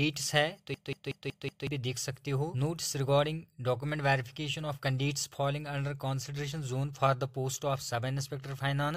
updates है तो पे देख सकते हो notes regarding document verification of candidates falling under consideration zone for the post of sub inspector finance